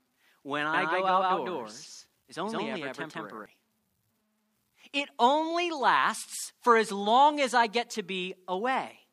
when I go outdoors is only ever temporary. It only lasts for as long as I get to be away.